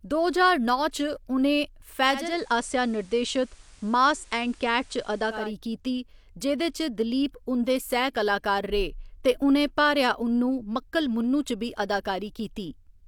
दो ज्हार नौ च, उ'नें फैजल आसेआ निर्देशत मास एंड कैट च अदाकारी कीती, जेह्‌‌‌दे च दिलीप उं'दे सैह् कलाकार रेह् ते उ'नें भार्या उन्नु मक्कल मुन्नु च बी अदाकारी कीती।